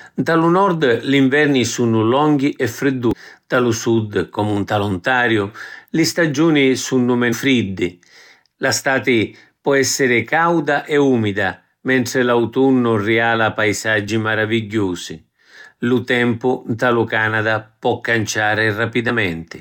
Nta lu Nord li nverni sunnu longhi e friddusi. Nta lu Sud, comu nta l’Ontariu, li stagiuni sunnu menu friddi. La stati pò essiri cauda e umida, mentri l’autunnu rijala paisaggi maravigghiusi. Lu tempu nta lu Canada pò canciari rapidamenti.